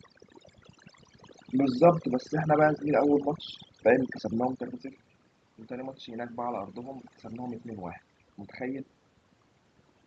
بالظبط بس احنا بقى يا زميل اول ماتش فاهم كسبناهم 3-0 وتاني ماتش هناك بقى على ارضهم كسبناهم 2-1 متخيل